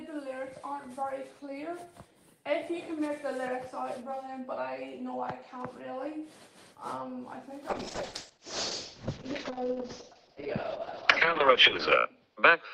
the lyrics aren't very clear. If you can make the lyrics out, brilliant, but I know I can't really. Um, I think I'm sick. Because, yeah. Camera chooser. Back